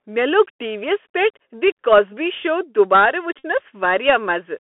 مےٚ لوٚگ T V یس پیٹھ "دی کوسبی شو" دوبارٕ وٕچھنس واریاہ مزٕ۔